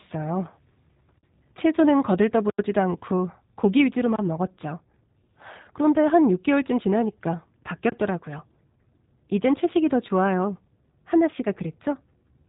같았어요. 채소는 거들떠보지도 않고 고기 위주로만 먹었죠. 그런데 한 6개월쯤 지나니까 바뀌었더라고요. 이젠 채식이 더 좋아요. 한나 씨가 그랬죠?